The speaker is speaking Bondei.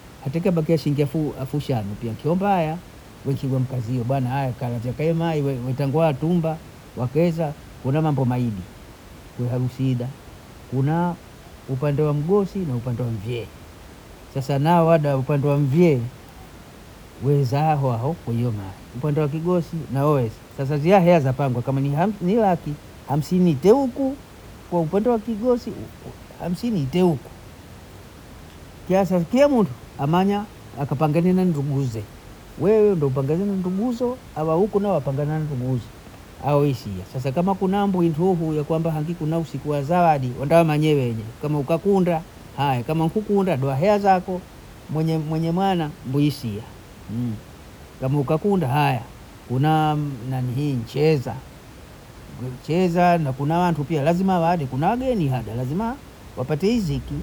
Hata ka bakia shiingi efu- efu shadu pia nkio mbaya, wenkiga mkazie bana aya kalate kaima ivyovyo tangu atumba, wakweza una mambo maidi kuyahu sida, kuna upande wa mgosi na upande wa mvyee, sasa na wada upande wa mvyee waoza hwao kwenye mayi, upande wa kigosi nawe sasa, sasa ziye heya za pango kama ni hauku ni laki, hamsini ite huku kwa upande wa kigosi hamsini ite huku, kiasa ke mntu amanya akupanganini na nduguze we uyu upange ninduguzo hawa huku mi wapanga na nduguzo awoashia, sasa kama kuna mbwi intuhu ya kwamba hangi kuna usiku wa zawadi wenda manyewenye kama ukakunda haya kama nkukunda do haya zako, mwenye mwenye mwana ndishiya, kama ukakunda haya kuna kuna nanihii ncheza kucheza na kuna wantu pia lazima wade kuna wageni hada lazima wapate yiziki